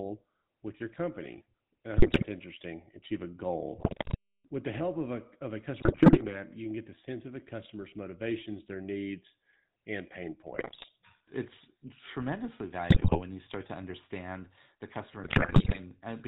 with your company and I think that's interesting. Achieve a goal. With the help of a, of a customer journey map, you can get the sense of a customer's motivations, their needs, and pain points it's tremendously valuable when you start to understand the customer journey and, and, uh,